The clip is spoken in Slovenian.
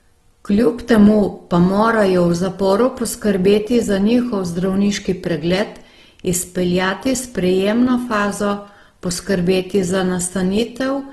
Kljub temu pa morajo v zaporu poskrbeti za njihov zdravniški pregled, izpeljati sprejemno fazo, poskrbeti za nastanitev